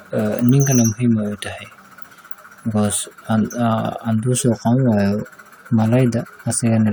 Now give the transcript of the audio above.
Ninkana waa muhiim u tahay because haddii uu soo qaban waayo malaaydu, asagana